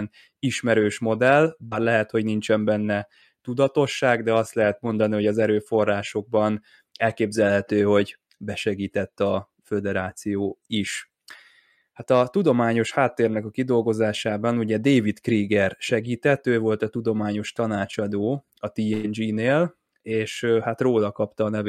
ismerős modell, bár lehet, hogy nincsen benne tudatosság, de azt lehet mondani, hogy az erőforrásokban elképzelhető, hogy besegített a föderáció is. Hát a tudományos háttérnek a kidolgozásában ugye David Krieger segített, ő volt a tudományos tanácsadó a TNG-nél, és hát róla kapta a nevét